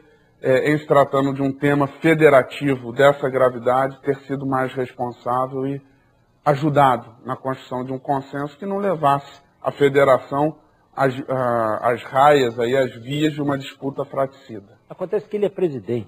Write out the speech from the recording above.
é, em se tratando de um tema federativo dessa gravidade, ter sido mais responsável e ajudado na construção de um consenso que não levasse a federação às, às raias, aí, às vias de uma disputa fraticida. Acontece que ele é presidente.